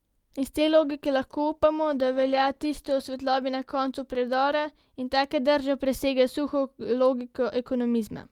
Iz te logike lahko upamo, da velja tisto o svetlobi na koncu predora in taka drža presega suho logiko ekonomizma.